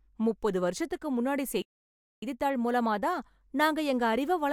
முப்பது வருஷத்துக்கு முன்னாடி செய்தித்தாள் மூலமா தான் நாங்க எங்க அறிவ